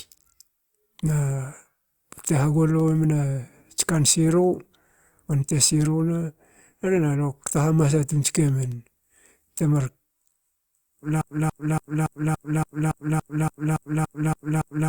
nate hagollo bemin ats kan siru bante siruna hrena lo kto hamasa tun tskemen te mar